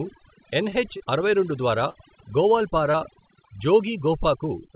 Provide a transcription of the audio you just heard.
NH అరవై రెండు ద్వారా గోవాల్పారా, జోగీఘోపాకు